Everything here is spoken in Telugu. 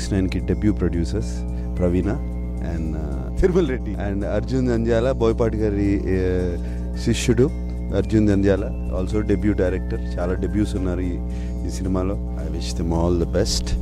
సిక్స్ నైన్కి debut producers Praveena and Tirumala Reddy and Arjun Danjala Boyapati గారి శిష్యుడు Arjun Danjala also debut director చాలా డెబ్యూస్ ఉన్నారు ఈ ఈ సినిమాలో I wish them all the best